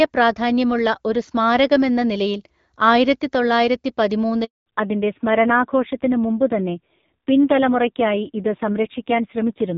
പ്രാധാന്യമുള്ള ഒരു സ്മാരകമെന്ന നിലയിൽ ആയിരത്തിതൊള്ളായിരത്തിപതിമൂന്നില്‍ അതിന്റെ സ്മരണാഘോഷത്തിന് മുമ്പുതന്നെ, പിൻതലമുറയ്ക്കായി ഇത് സംരക്ഷിക്കാൻ ശ്രമിച്ചിരുന്നു.